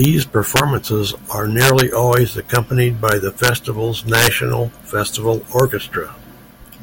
These performances are nearly always accompanied by the festival's "National Festival Orchestra".